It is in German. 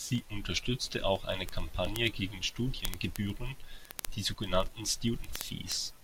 Sie unterstützte auch eine Kampagne gegen Studiengebühren, die sogenannten ‚student fees‘.